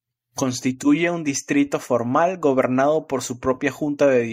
Constituye un distrito formal gobernado por su propia junta de